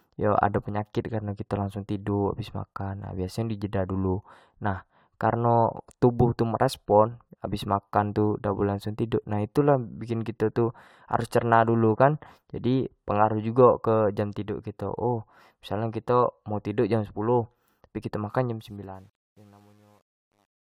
Yo ado penyakit kan kareno kito langsung tiduk habis makan, biaso nyo di jeda dulu, nah kareno tubuh tu merespon habis makan tu dak boleh langsung tiduk nah itu lah bikin kito tu harus cerna dulu kan jadi pengaruh jugo jam tiduk jugo misal nyo kito mau tiduk jam sepuluh tapi kito makan jam sembilan yang namo nyo nasi